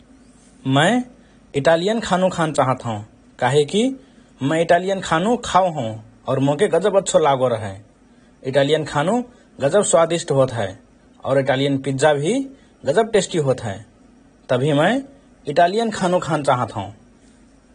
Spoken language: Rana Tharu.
मए इटालियन खानु खान चाहत हओं । काहेकि मए इटालियन खानु खाओ हओं और मोके गजब अछ्छो लागो रहए । इटालियन खानु गजब स्वादिष्ट होत हए और इटालियन पिज्जा भि गजब टेस्टि होत हए । तभि मए इटालियन खानु खान चाहत हओं ।